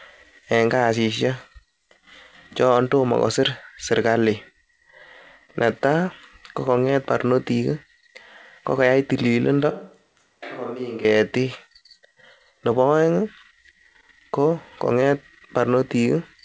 en kasishek yon tomo kosir serkalit, netai ko konget barnotik ko koyai tililindo ak komin ketik, nebo oeng ko konget barnotik